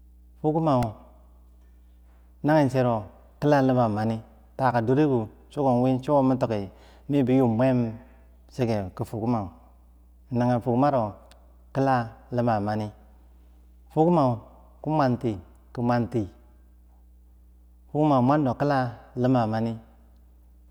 fukma nagen chero kila lima mani twarka doreko chonyeu cho wo mitiki miki bi yum mwam ti chikeu, fukma nagen fukmarokila lima mani, fugma ku mwanti kimwanti, fukma nagendo kila lima mani,